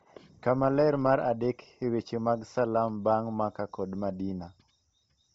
kama ler mar adek e weche mag Salam bang' Maka kod Madina,